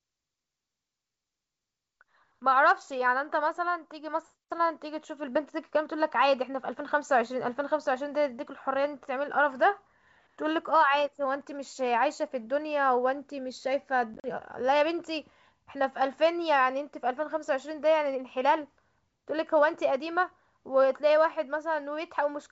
ما اعرفش يعني انت مثلا تيجي مثلا تيجي تشوف البنت دي تتكلم تقول لك عادي احنا في 2025 2025 ده يديك الحريه ان انت تعمل القرف ده تقول لك اه عادي هو انت مش عايشه في الدنيا هو انت مش شايفه الدنيا لا يا بنتي احنا في 2000 يعني انت في 2025 ده يعني انحلال تقولك هو انتي قديمة وتلاقي واحد مثلا ويضحك والمشكلة